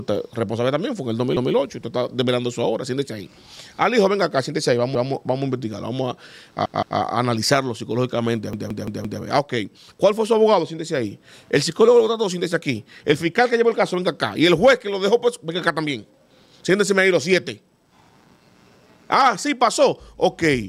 está responsable también, fue en el 2008, usted está desvelando eso ahora, siéntese ahí. Al hijo, venga acá, siéntese ahí, vamos, vamos a investigar. vamos a, analizarlo psicológicamente. A ver, ah, ok, ¿cuál fue su abogado? Siéntese ahí. El psicólogo lo trató, siéntese aquí. El fiscal que llevó el caso, venga acá. Y el juez que lo dejó, pues, venga acá también. Siéntese ahí los siete. Ah, sí, pasó. Ok.